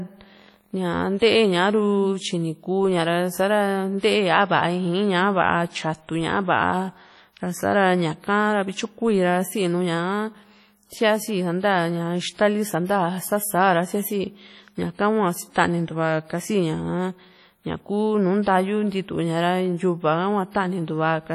ñaa ntee ña a´ru ku tyini kuuña ra sa´ra ntee a va´a ii´n ña va´a tyatú ña a va´a ra sa´ra ña ka vityu kuii ra síi nùù ñaa siais sa´nta ixtaki sa´nta sásara síasi ñaka hua sitanintuva ka kasi ña ñá kuu nùù ntayu ntituña ra yuva ka hua tanintuva